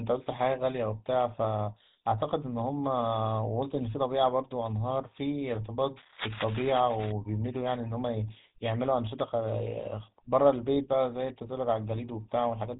انت قلت الحياة غالية وبتاع فاعتقد ان هم وقلت ان في طبيعة برضو انهار في ارتباط بالطبيعة وبيميلوا يعني ان هم ي- يعملوا انشطة خ... بره البيت بقى زي التزلج على الجليد وبتاع والحاجات